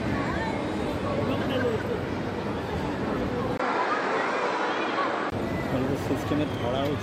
সিস্টেমে ধরা